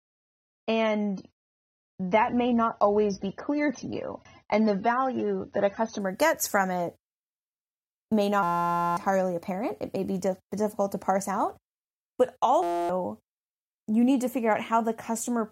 and that may not always be clear to you and the value that a customer gets from it may not entirely apparent it may be di- difficult to parse out but also you need to figure out how the customer